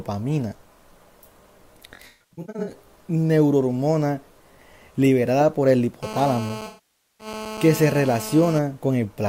dopamina, una neurohormona liberada por el hipotálamo que se relaciona con el